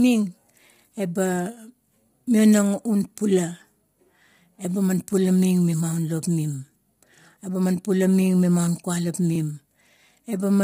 ming, eba mionang un pula. Eba man pulamin memaun lop mim, man pulamin me maun kualapmim. Eba man